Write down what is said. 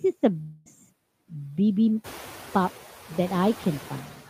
is the best Bibimbap that I can find